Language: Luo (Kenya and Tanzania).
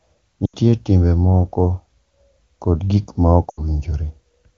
Nitie timbe moko kod gik ma ok owinjore,